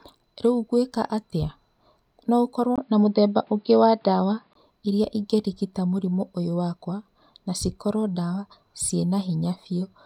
Reũ ngwĩka atĩa?, no ũkorwo na mũthemba ũngĩ wa dawa ĩrĩa ĩngĩrigĩta mũrimũ ũyũ wakwa na cikorwo dawa ciĩna hinya bĩũ